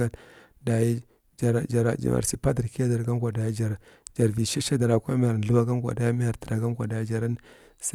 Dayi jara, jara, jara ba padi kiyadur sankwa dayi jar jarvi shishidarrakwa. Mayar mltha bagan kwa dayi ayar taragankwa sai